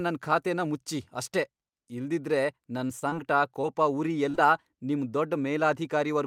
ನನ್ ಖಾತೆನ ಮುಚ್ಚಿ ಅಷ್ಟೇ, ಇಲ್ದಿದ್ರೆ ನನ್ ಸಂಕ್ಟ, ಕೋಪ, ಉರಿ ಎಲ್ಲ ನಿಮ್ ದೊಡ್ಡ್ ಮೇಲಧಿಕಾರಿವರ್ಗೂ